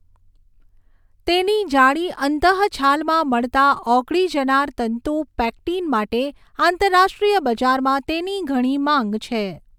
તેની જાડી અંતઃછાલમાં મળતા ઓગળી જનાર તંતુ પેક્ટીન માટે આંતરરાષ્ટ્રીય બજારમાં તેની ઘણી માંગ છે.